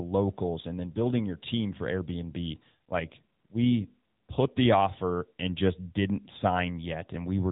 locals and then building your team for Airbnb. Like we put the offer and just didn't sign yet. And we were